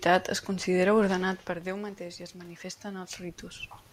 es considera ordenat per Déu mateix i es manifesta en els ritus.